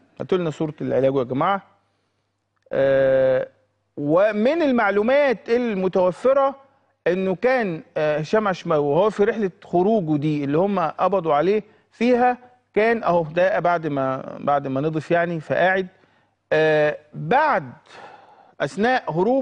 هاتوا لنا صوره العلاج يا جماعه آه، ومن المعلومات المتوفره انه كان آه، هشام عشماوي وهو في رحله خروجه دي اللي هم قبضوا عليه فيها كان اهو ده بعد ما بعد ما نضف يعني فقاعد آه، بعد اثناء هروبه